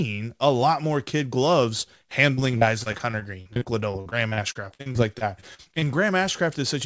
a lot more kid gloves handling guys like Hunter Greene, Nick Lodolo, Graham Ashcraft, things like that. And Graham Ashcraft is such